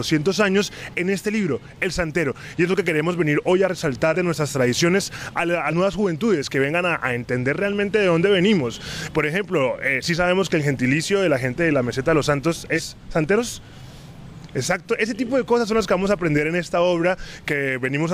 200 años en este libro, El Santero. Y es lo que queremos venir hoy a resaltar de nuestras tradiciones a, las nuevas juventudes, que vengan a, entender realmente de dónde venimos. Por ejemplo, eh, sí sabemos que el gentilicio de la gente de la meseta de los santos es santeros. Exacto, ese tipo de cosas son las que vamos a aprender en esta obra que venimos a